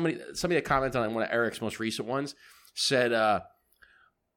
somebody somebody that commented on one of Eric's most recent ones said, uh,